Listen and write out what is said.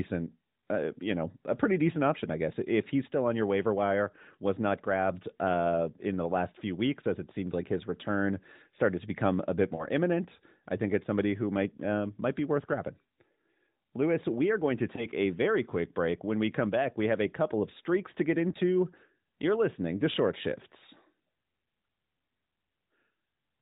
decent. Uh, you know, a pretty decent option, I guess. If he's still on your waiver wire, was not grabbed uh, in the last few weeks, as it seemed like his return started to become a bit more imminent. I think it's somebody who might um, might be worth grabbing. Lewis, we are going to take a very quick break. When we come back, we have a couple of streaks to get into. You're listening to Short Shifts.